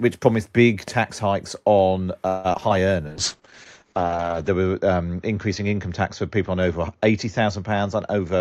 which promised big tax hikes on uh, high earners. Uh, there were um, increasing income tax for people on over eighty thousand pounds and over